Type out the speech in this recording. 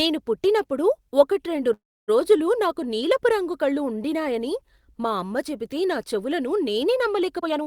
నేను పుట్టినప్పుడు ఒకట్రెండు రోజులు నాకు నీలపు రంగు కళ్ళు ఉండినాయని మా అమ్మ చెబితే నా చెవులను నేనే నమ్మలేకపోయాను.